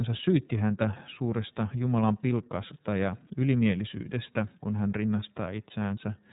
syytti häntä suuresta Jumalan pilkasta ja ylimielisyydestä, kun hän rinnastaa itseänsä